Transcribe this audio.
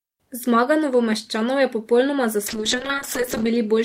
Zmaga Novomeščanov je popolnoma zaslužena, saj so bili